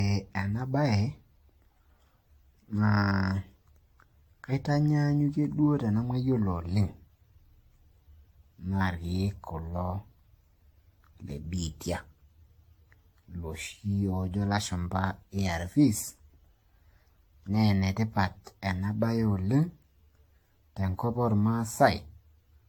ena baye naa kaitaanyaanyukie duo tenemayiolo oleng, naa ilkiek kulo le biitia iloshi oojo ilashumpa ARVs. Naa enetipat ena siai oleng tenkop oo ilmaasae